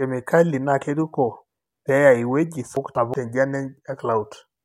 nena kemikali na kiruko peya iweuji sapuk tenjian e glout.